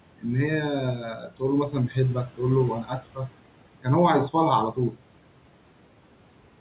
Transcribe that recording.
إن هي تقول له مثلا بحبك تقول له أنا آسفة كان هو هيصفلها على طول